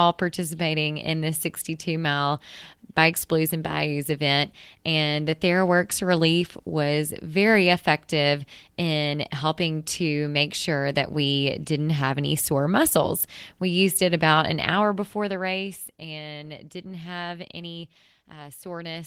participating in this 62 mile Bikes, Blues, and Bayous event. And the Theraworx relief was very effective in helping to make sure that we didn't have any sore muscles. We used it about an hour before the race and didn't have any uh, soreness